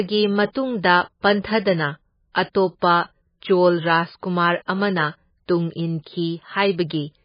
ꯃꯇꯨꯡꯗ ꯄꯟꯊꯗꯅ ꯑꯇꯣꯞꯄ ꯆꯣꯜ ꯔꯥꯖꯀꯨꯃꯥꯔ ꯑꯃꯅ ꯇꯨꯡꯏꯟꯈꯤ ꯍꯥꯏꯕꯒꯤ